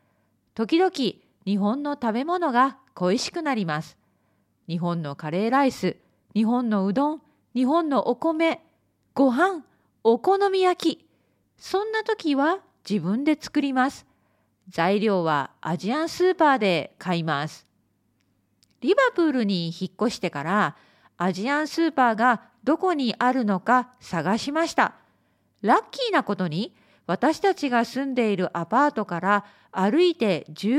時々日本の食べ物が恋しくなります。日本のカレーライス、日本のうどん、日本のお米、ご飯、お好み焼き。そんな時は自分で作ります。材料はアジアンスーパーで買います。リバプールに引っ越してからアジアンスーパーがどこにあるのか探しました。ラッキーなことに私たちが住んでいるアパートから歩いて15